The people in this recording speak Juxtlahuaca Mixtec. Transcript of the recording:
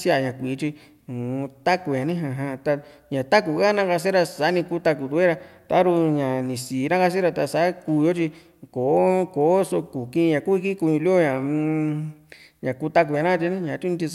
sía´ña kui´i tyi uu- n taku ña ni aja ta ña táku kase ra sani kutaku tu´e ra ta´ru ña ni sii na kase ra s´a ku´yo tyi kò´o ko´so kuki´ña ku iki kuñu lio ñaa-m ñakutaña nakatye ni ñatyu